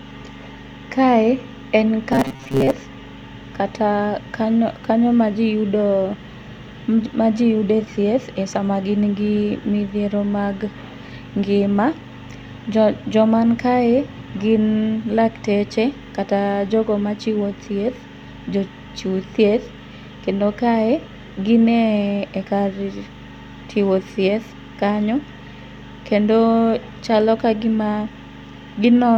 Kae en kar thieth kata kano kanyo ma jii yudo ma jii yude thieth e sama gin gi midhiero mag ngima . Jo joman kae gin lakteche kata jogo machiwo thieth jochiw thieth. Kendo kae gine kar chiwo thieth kanyo kendo chalo ka gima ginono